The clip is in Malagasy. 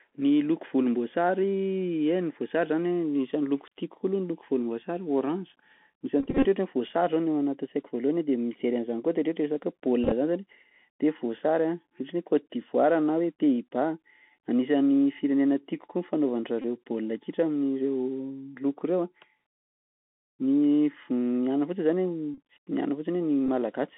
Ny loko volomboasary, ie ny voasary zany anisan'ny loko tiako koa loha ny loko volomboasary ôranza anisany tiako ohatrohatra hoe ny voasary zao no ao anatin'ny saiko voalohany a de mijery an'zany koa de ohatra koa hoe resaka baolina zany zany, de voasary a, ohatra ny hoe Côte d'Ivoire na hoe Pays Bas anisan'ny firenena tiako koa ny fanaovan-dry zareo baolina kitra amin'ireo loko reo a. Ny f- ny anona fotsiny zany ts- ny anona fotsiny a ny malagasy